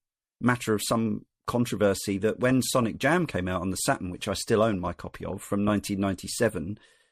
matter of some controversy that when Sonic Jam came out on the Saturn, which I still own my copy of from 1997,